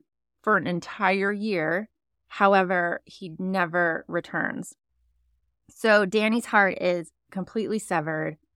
for an entire year. However, he never returns. So Danny's heart is completely severed,